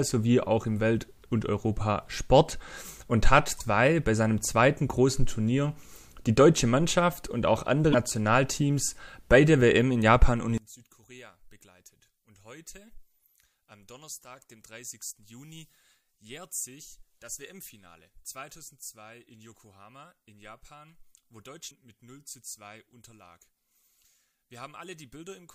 sowie auch im Welt- und Europasport und hat 2002 bei seinem zweiten großen Turnier die deutsche Mannschaft und auch andere Nationalteams bei der WM in Japan und in Südkorea begleitet. Und heute, am Donnerstag, dem 30. Juni, jährt sich das WM-Finale 2002 in Yokohama in Japan, wo Deutschland mit 0 zu 2 unterlag. Wir haben alle die Bilder im